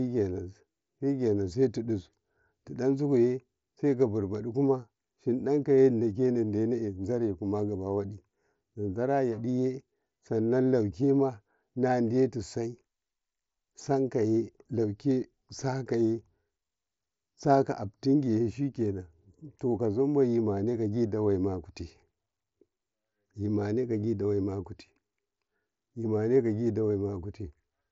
shiken shiken saitissu ditasukuye seka bibadaya hinda kaye ina kuma sai naazare gabawada nazare yadi ayen sanan wakima nadeto nadeto sai sankaye laukesakeye lauke sakeye sake abitinkiiye shiken to kazubaiye yimakaye kajidawaye yimaneka kajidawaye yimekejidawa ya kuti